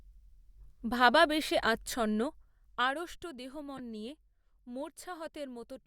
ভাবাবেশে আচ্ছন্ন আড়ষ্ট দেহমন নিয়ে, মূর্ছাহতের মতো